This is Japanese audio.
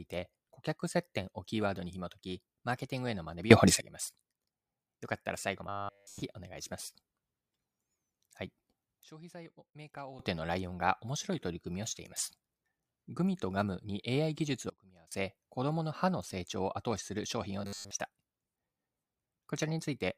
いて、顧客接点をキーワードに紐解き、マーケティングへの学びを掘り下げます。よかったら最後までぜひお願いします。はい。消費財メーカー大手のライオンが面白い取り組みをしています。グミとガムに AI 技術を組み合わせ、子供の歯の成長を後押しする商品を出しました。こちらについて